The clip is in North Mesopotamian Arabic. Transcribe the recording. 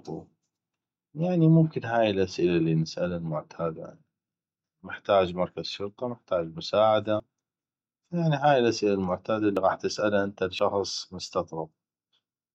يعني ممكن هاي الأسئلة اللي نساله المعتاده محتاج مركز شرطه محتاج مساعده يعني هاي الاسئلة المعتاده اللي غاح تساله انته ل شخص ف